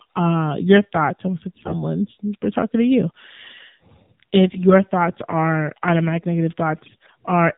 uh your thoughts, almost said someone's we're talking to you. If your thoughts are automatic negative thoughts are